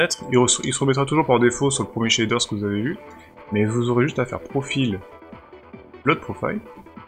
fenêtre, il, se remettra toujours par défaut sur le premier shader, que vous avez vu. Mais vous aurez juste à faire profil, l'autre profile.